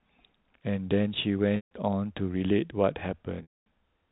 and then she went on to relate what happened